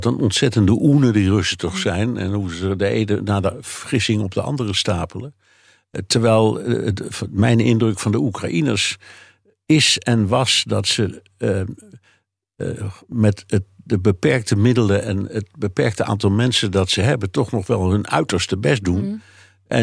een ontzettende oene die Russen toch zijn. En hoe ze de ene na de vergissing op de andere stapelen. Eh, terwijl eh, mijn indruk van de Oekraïners is en was dat ze ehm, eh, met het, de beperkte middelen en het beperkte aantal mensen dat ze hebben, toch nog wel hun uiterste best doen. Mhm.